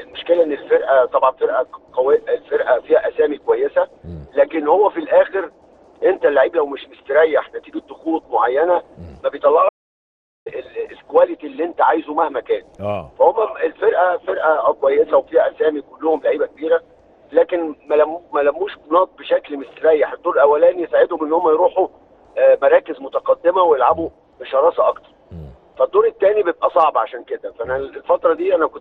المشكله ان الفرقه طبعا فرقه قويه الفرقه فيها اسامي كويسه لكن هو في الاخر انت اللعيب لو مش مستريح نتيجه ضغوط معينه ما بيطلعلكش الكواليتي اللي انت عايزه مهما كان اه فهم الفرقه فرقه كويسه وفيها اسامي كلهم لعيبه كبيره لكن ما لموش نط بشكل مستريح الدور الاولاني يساعدهم ان هم يروحوا آه، مراكز متقدمه ويلعبوا بشراسه اكتر فالدور الثاني بيبقى صعب عشان كده فانا الفتره دي انا كنت